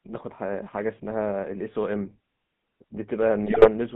ناخد ح- حاجه اسمها الاس او ام دي بتبقى النيورال نتورك